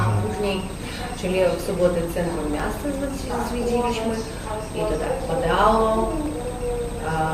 Želel soboten centrum mjesta s і то так подало,